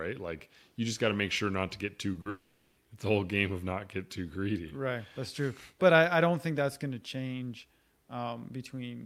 right? Like you just got to make sure not to get too It's a whole game of not get too greedy. Right. That's true. But I, I don't think that's going to change um, between